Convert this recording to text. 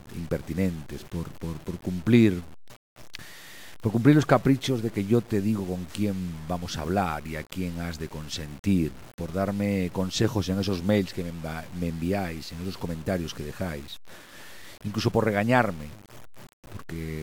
impertinentes por, por, cumplir por cumplir los caprichos de que yo te digo con quién vamos a hablar y a quién has de consentir, por darme consejos en esos mails que me, enviáis, en esos comentarios que dejáis, incluso por regañarme, porque,